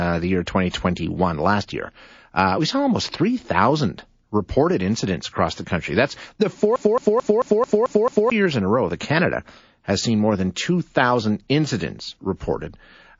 uh, the year 2021, last year. Uh, we saw almost 3,000 reported incidents across the country. That's the fourth years in a row that Canada has seen more than 2,000 incidents reported.